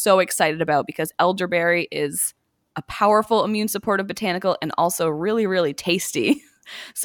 so excited about because elderberry is a powerful immune supportive botanical and also really, really tasty.